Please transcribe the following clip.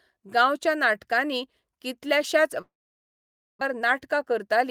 गांवच्या नाटकांनी कितल्याश्याच नाटकां करताली